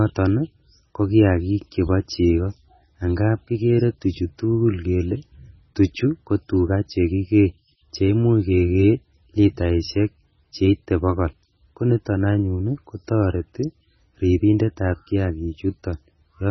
nenoton kokiakik chebo cheko angap kokere tuchu tugul kele tuchu ko chekikee cheimuch kekee litaishek cheite bogol, koniton anyun kotoreti ribindetab kiakichuton yon